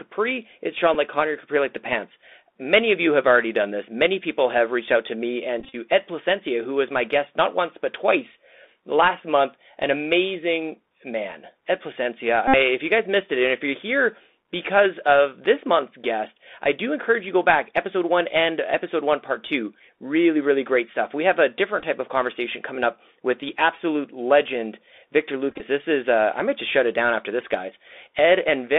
Capri. It's Sean like Connery, Capri like the pants. Many of you have already done this. Many people have reached out to me and to Ed Placencia, who was my guest not once but twice last month. An amazing man, Ed Placencia. I, if you guys missed it, and if you're here because of this month's guest, I do encourage you go back episode one and episode one part two. Really, really great stuff. We have a different type of conversation coming up with the absolute legend, Victor Lucas. This is, uh, I might just shut it down after this, guys. Ed and